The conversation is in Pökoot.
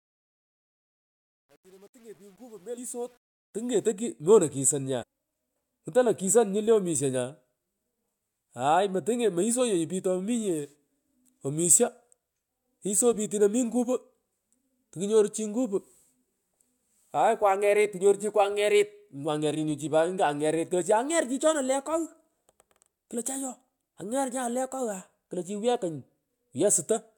tinommhh totino matungnye pich ngupu mda yiyshot pich tino mi ngupu tokunyoru chi ngupu haas kwavut nyoru chi kwangeree, kwangeret nya chi nyi kwangerit angere chichena le kogahkurogherwa ngalaka klo chii ayoo anguer nyale kogh aah, kle chi wughe ko waye suto